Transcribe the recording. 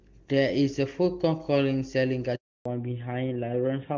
There IS A Food Court Selling Kacang Pool behind Laurance's